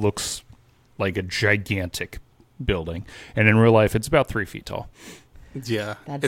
looks like a gigantic building. And in real life, it's about three feet tall. Yeah, that's